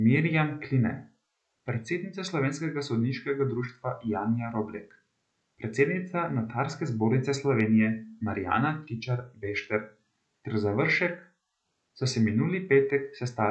Mirjam Kline, predsednica Slovenskega sodniškega društva Janja Roblek, predsednica Notarske zbornice Slovenije Marjana Tičar Bešter ter Završek so se minuli petek sestali